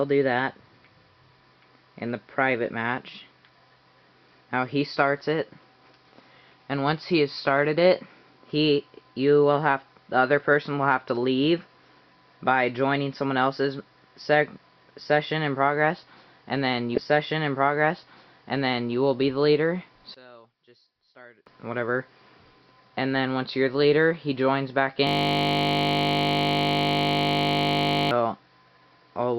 do that in the private match now he starts it and once he has started it he you will have the other person will have to leave by joining someone else's sec session in progress and then you will be the leader so just start whatever and then once you're the leader, he joins back in, So, I'll